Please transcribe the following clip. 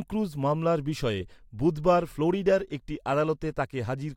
SunCruz মামলার বিষয়ে বুধবার ফ্লোরিডার একটি আদালতে তাকে হাজির